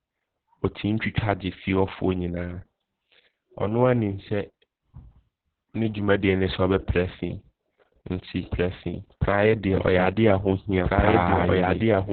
ɔtim twitwa gye hɔfoɔ nyinaa. Ɔnoaa nim sɛ ne dwumadie ne sɛ ɔbɛpra fi. Nti prayɛ deɛ ɔyɛ adea ho hia paa yie.